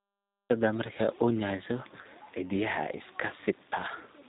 Bisadha marka ooyneso cidhiyaa iskasibtaa.